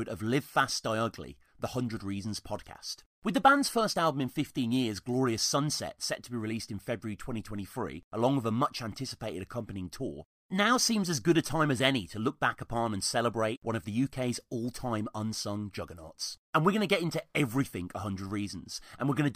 of Live Fast Die Ugly, the 100 Reasons podcast. With the band's first album in 15 years, Glorious Sunset, set to be released in February 2023, along with a much anticipated accompanying tour, now seems as good a time as any to look back upon and celebrate one of the UK's all time unsung juggernauts. And we're going to get into everything 100 Reasons. And we're going to